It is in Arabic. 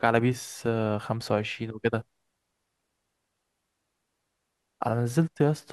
على بيس آه، 25 وكده انا نزلت يا اسطى